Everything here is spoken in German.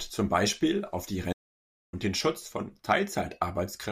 zum Beispiel auf die und den Schutz von Teilzeitarbeitskräften